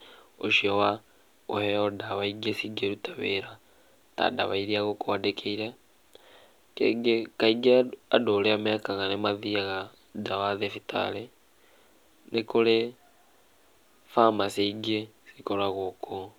ũcio wa, kũheo ndawa ingĩ cingĩruta wĩra, ta ndawa iria agũkwandĩkĩire, kĩngĩ kaingĩ andũ ũrĩa mekaga nĩ mathiaga nja wa thibitarĩ. Nĩ kũrĩ, pharmacy ingĩ cikoragwo kũu.